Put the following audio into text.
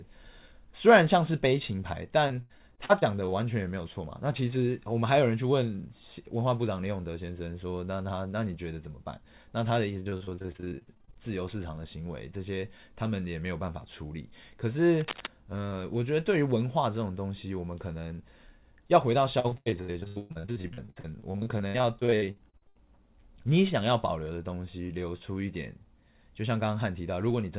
虽然像是悲情牌，但他讲的完全也没有错嘛。那其实我们还有人去问文化部长林永德先生说，那他那你觉得怎么办？那他的意思就是说，这是自由市场的行为，这些他们也没有办法处理。可是，呃，我觉得对于文化这种东西，我们可能。要回到消费者，也就是我们自己本身，我们可能要对你想要保留的东西留出一点。就像刚刚汉提到，如果你真